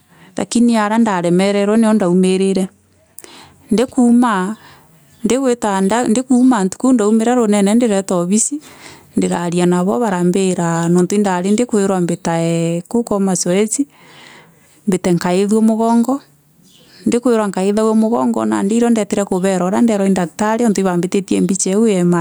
lakini aria ndaremerero nio ndaumirire ndikuuma nduguita ntuku iu ndaumire ruunene ndireeta obisi ndiraaria nabo barambira niuntu indari ndikwirwa mbitage kuo kwa masoesi mbite nkaithue mugongo ndikwirwa kaithajue mugongo nandi irio ndaitire kubeera uria ndeerwa i daktari niuntu ibaambititie mbica iu e